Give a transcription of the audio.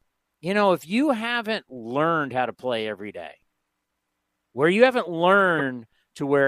You know, if you haven't learned how to play every day, where you haven't learned to where